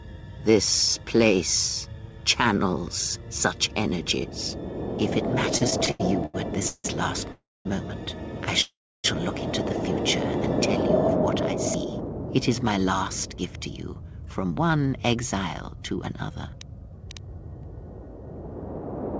This place channels such energies. If it matters to you at this last moment, I shall look into the future and tell you of what I see. It is my last gift to you, from one exile to another.